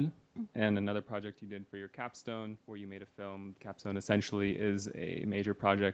and another project you did for your capstone where you made a film. Capstone essentially is a major project